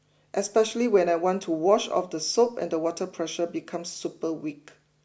especially when I want to wash off the soap and the water pressure becomes super weak